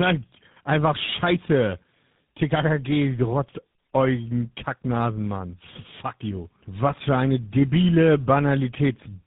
seid einfach scheiße. TKKG, Rotzeugen, Kacknasen, Mann. Fuck you. Was für eine debile Banalitätsbande.